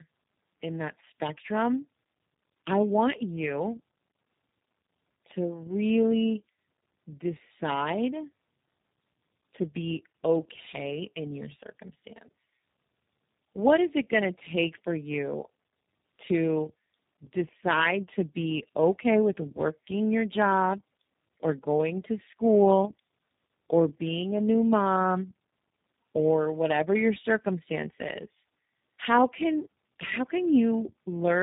in that spectrum, I want you to really decide to be okay in your circumstance. What is it going to take for you to decide to be okay with working your job or going to school or being a new mom or whatever your circumstances, how can how can you learn